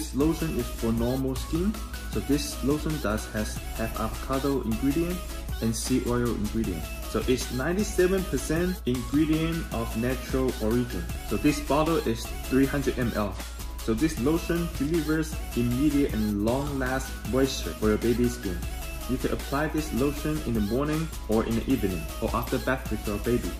This lotion is for normal skin. So this lotion does has have avocado ingredient and sea oil ingredient. So it's 97% ingredient of natural origin. So this bottle is 300 ml. So this lotion delivers immediate and long-last moisture for your baby's skin. You can apply this lotion in the morning or in the evening or after bath with your baby.